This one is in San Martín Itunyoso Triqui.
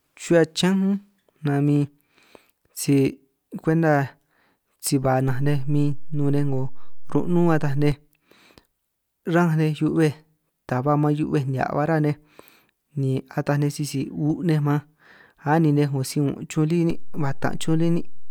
chuhua chiñánj únj nan min si kwenta si ba nnanj nej min nun nej 'ngo ru'nun ataj nej, ranj nej hiu'bej ta ba maan hiu'bej nihia' ba rá nej ni ataj nej sisi si u' nej man, anin nej 'ngo si un' chun lí nin' batan' chun lí nin'